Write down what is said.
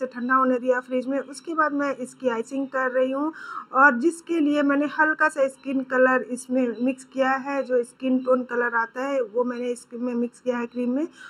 ठंडा होने दिया फ्रिज में उसके बाद मैं इसकी आइसिंग कर रही हूँ और जिसके लिए मैंने हल्का सा स्किन कलर इसमें मिक्स किया है जो स्किन टोन कलर आता है वो मैंने इसमें मिक्स किया है क्रीम में